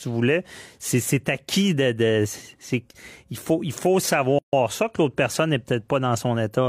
tu voulais. C'est acquis de. de il, faut, il faut savoir ça, que l'autre personne n'est peut-être pas dans son état.